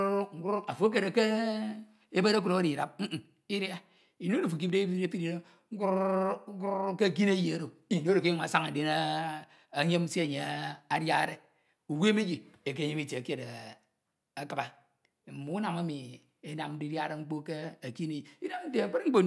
ih ofo ekere ke ebed okro adii idap ih ih iduia ini oro ofo ekipde efiride nkroọọ nkrọọọ ke ekineyi orọ ini oro ke enyun̄ azan̄a ndín eyem se e adiade. Unemeyi ekeyem itie kied akaba mme unam emi edeade mkop ke ekineyi edi oro, idam akpri mkpo